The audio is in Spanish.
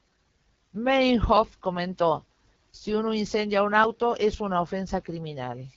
Meinhof comentó: "Si uno incendia un auto, es una ofensa criminal.